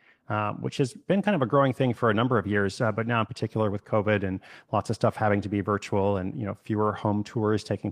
Uh, which has been kind of a growing thing for a number of years, uh, but now in particular with COVID and lots of stuff having to be virtual and you know fewer home tours taking